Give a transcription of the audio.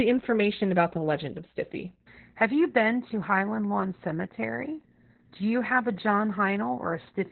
the information about the legend of Stiffy. Have you been to Highland Lawn Cemetery? Do you have a John Heinel or a Stiffy